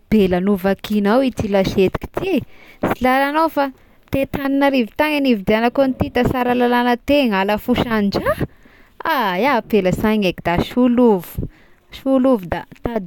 pela novakianao ity lasety ko ity, sy lalagnao fa te Tanignarivo tagny nividiagnako an'ity, te Saralalagna tegny, halafosan-draha, iaho pela sy hanaiky da soloivy, soloivy da